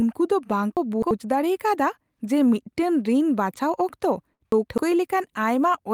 ᱩᱱᱠᱩ ᱫᱚ ᱵᱟᱝ ᱠᱚ ᱵᱩᱡ ᱫᱟᱲᱮ ᱟᱠᱟᱫᱟ ᱡᱮ ᱢᱤᱫᱴᱟᱝ ᱨᱤᱱ ᱵᱟᱪᱷᱟᱣ ᱚᱠᱛᱚ ᱴᱷᱟᱹᱣᱠᱟᱹᱭ ᱞᱮᱠᱟᱱ ᱟᱭᱢᱟ